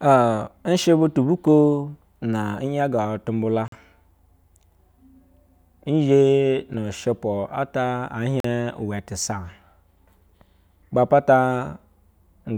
Aa nshe butu buko na niyagawa tumbula nzhe nu ushwupwu ata ɛɛ hiej iwɛtɛsaaj. Ba pata